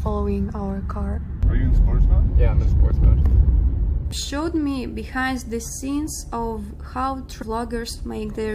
following our car are you in sports mode? yeah I'm in sports mode showed me behind the scenes of how travel vloggers make their